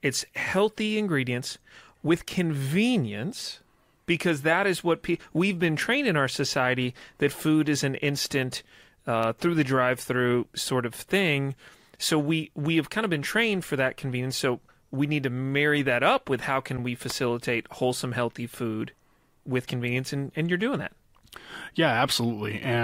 it's healthy ingredients with convenience because that is what pe- we've been trained in our society that food is an instant uh, through the drive-through sort of thing. So we we have kind of been trained for that convenience. So we need to marry that up with how can we facilitate wholesome, healthy food with convenience, and, and you're doing that. Yeah, absolutely. And